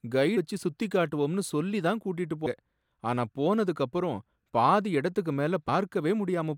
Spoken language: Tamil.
கைட் வச்சு சுத்திக் காட்டுவோம்னு சொல்லி தான் கூட்டிட்டு ஆனா போனதுக்கு அப்பறம் பாதி இடத்துக்கு மேல பார்க்கவே முடியாம